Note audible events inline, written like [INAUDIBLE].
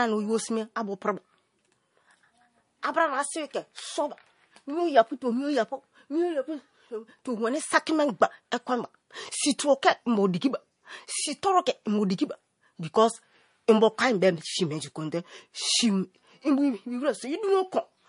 na oyibo sime abu piriba [HESITATION] a brana a sibi ke soba ini oya pu to mioyapu [UNINTELLIGIBLE] tomi weni weni saki menba ekwen ba si tawolo ke in bo digi ba si toru ke inbo digi ba because digi ba because inbo konai be [UNINTELLIGIBLE] chi menji [UNINTELLIGIBLE] in bo ibi wite so ichumo kon